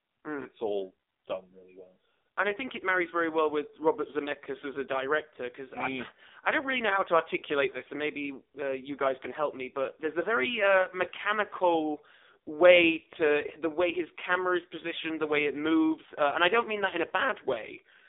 mm. it's all done really well and I think it marries very well with Robert Zemeckis as a director because mm. I, I don't really know how to articulate this, and maybe uh, you guys can help me. But there's a very uh, mechanical way to the way his camera is positioned, the way it moves, uh, and I don't mean that in a bad way.